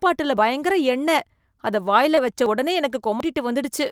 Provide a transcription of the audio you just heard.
சாப்பாட்டுல பயங்கர எண்ணெய், அத வாய்ல வச்ச ஒடனே எனக்கு கொமட்டிட்டு வந்துடுச்சு.